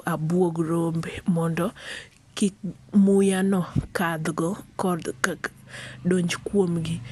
abuog rombe mondo kik muya no kadh go donj kuom gi